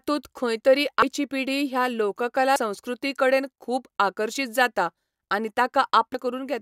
तातूंत खंय तरी आयची पिढी ह्या लोककला लोकसंस्कृती कडेन खूब आकर्शित जाता आनी ताका आपलेंशें करून घेता.